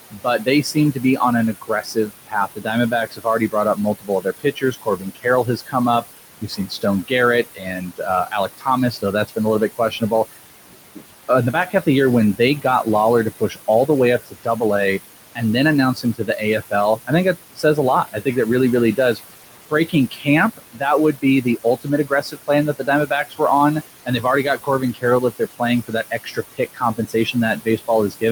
but they seem to be on an aggressive path. The Diamondbacks have already brought up multiple of their pitchers. Corbin Carroll has come up. You've seen Stone Garrett and uh, Alek Thomas, though that's been a little bit questionable. Uh, in the back half of the year, when they got Lawlar to push all the way up to double A and then announce him to the AFL, I think that says a lot. I think that really, really does breaking camp, that would be the ultimate aggressive plan that the Diamondbacks were on. And they've already got Corbin Carroll if they're playing for that extra pick compensation that baseball is given.